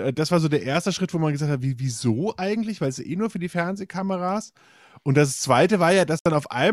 äh, das war so der erste Schritt, wo man gesagt hat, wie, wieso eigentlich? Weil es eh nur für die Fernsehkameras. Und das zweite war ja, dass dann auf